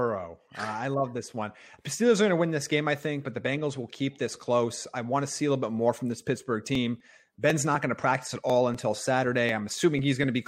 Burrow. Uh, I love this one. The Steelers are going to win this game, I think, but the Bengals will keep this close. I want to see a little bit more from this Pittsburgh team. Ben's not going to practice at all until Saturday. I'm assuming he's going to be